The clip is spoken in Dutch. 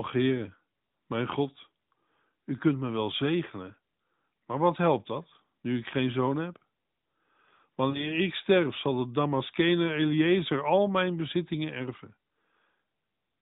Heere, mijn God, u kunt me wel zegenen, maar wat helpt dat, nu ik geen zoon heb? Wanneer ik sterf, zal de Damaskener Eliezer al mijn bezittingen erven.